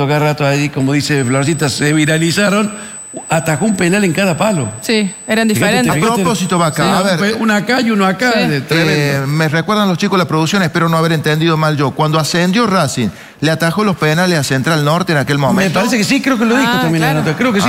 cada rato ahí, como dice Florcita, se viralizaron atajó un penal en cada palo. Sí, eran diferentes. a propósito, Vaca, acá. a ver. Una acá y uno acá. Eh, me recuerdan los chicos la producción, espero no haber entendido mal yo. Cuando ascendió Racing, ¿le atajó los penales a Central Norte en aquel momento? Me parece que sí, creo que lo dijo ah, también claro. Creo que sí.